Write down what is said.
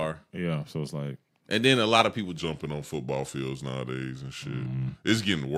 are. Yeah, so it's like and then a lot of people jumping on football fields nowadays and shit. Mm-hmm. It's getting